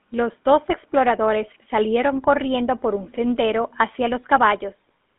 Los dos exploradores salieron corriendo por un sendero hacia los caballos.